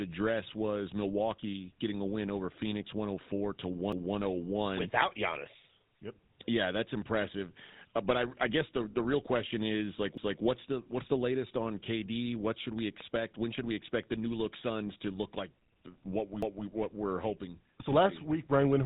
address was Milwaukee getting a win over Phoenix, 104 to 101, without Giannis. Yep. Yeah, that's impressive. Uh, but I, I guess the, the real question is like, what's the what's the latest on KD? What should we expect? When should we expect the new look Suns to look like what we what we're hoping. So last see. week, Brian Windhorst